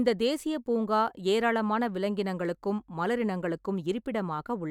இந்தத் தேசியப் பூங்கா ஏராளமான விலங்கினங்களுக்கும் மலரினங்களுக்கும் இருப்பிடமாக